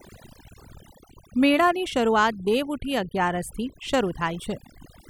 મેળાની શરૂઆત દેવઉઠી અગિયારસથી શરૂ થાય છે.